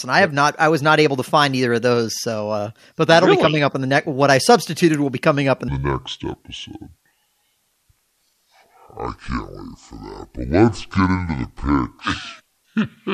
and I have not I was not able to find either of those. So, uh, but that'll really? be coming up in the next. What I substituted will be coming up in the next episode. I can't wait for that. But let's get into the picks.